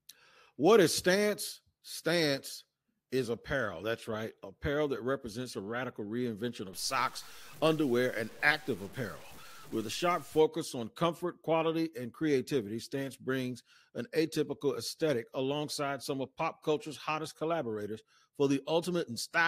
What is stance? Stance is apparel. That's right. Apparel that represents a radical reinvention of socks, underwear, and active apparel. With a sharp focus on comfort, quality, and creativity, Stance brings an atypical aesthetic alongside some of pop culture's hottest collaborators for the ultimate in style